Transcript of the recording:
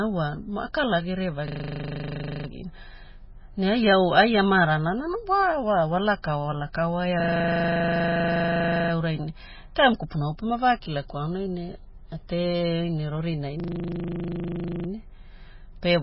aonai au wa akala gerevagina. Ne ai au ai amaranana na wa walakaoa lakaoa eaurai ne etaim kopuna au pema vakilaku aonai ne ate oi ne rorinai ne pewai